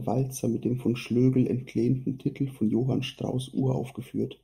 Walzer mit dem von Schlögl entlehnten Titel von Johann Strauss uraufgeführt.